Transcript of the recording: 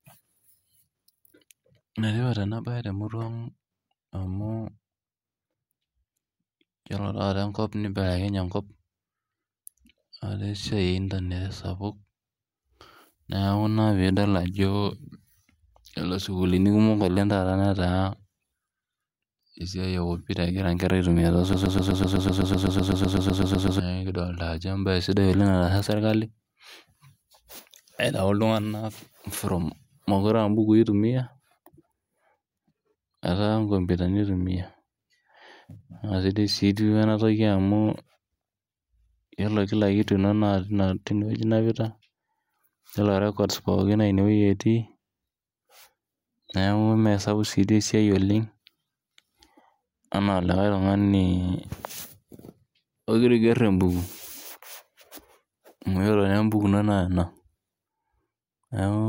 Enetipat enabae temurua amu yiolo taata enkop nibelekenye enkop, etaa esiai e internet esapuk, neeku ina pidol ajo yiolo sukuulini kumok oleng taata netaa esiai ekompita egira nkera aitumia tosukuulini. Neeku kidolta ajo ebae sidai oleng nataasa sirkali, aitau iltung'anak from mokure abukui itumia, etaa nkompitani itumia. Nasidai si duo enatoki amu yiolo kila kitu ino naa tinewoji inapita, yiolo records pookin naa inewoi etii, neeku mesapuk si di esiai oleng, anaa likae tung'ani ogira aiger ebuku. Amu yiolo nebuku ino naa ena. Neeku